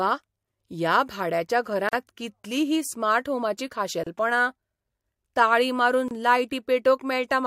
व्वा, ह्या भाड्याच्या घरांत कितलीं हीं स्मार्ट होमाचीं खाशेलपणां! ताळी मारून लायटी पेटोवंक मेळटात